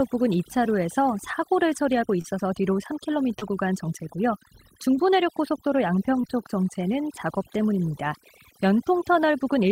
부근 2차로에서 사고를 처리하고 있어서 뒤로 3km 구간 정체고요. 중부내륙고속도로 양평 쪽 정체는 작업 때문입니다. 연풍터널 부근